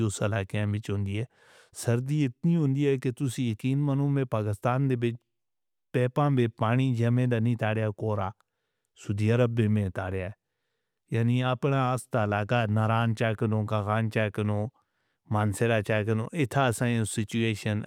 الکیاں بیچو ہوتی ہے۔ سردی اتنی ہوتی ہے کہ تولسی یقین منے، پاکستان نے بیپا بیپانی جمدنی تارِیاں کورا سُدی عرب میں۔ یعنی اپنا آستھالا کا نارائن چاکنوں کا کان، چاکنوں مانسیرا، چاکنوں ایتھاسا۔ صورت حال